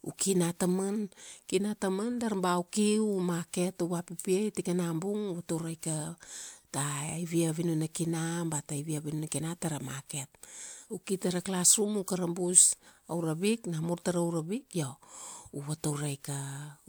U ki nataman, ki nataman dar ba u ki, u market, u vapipia. Tikana bung u vatur raika, ta ivia vinun na kina ba taivia vinun na kina tara market. U ki tara classroom u kara bus, aura week, namur taraura week io, u vatur raika,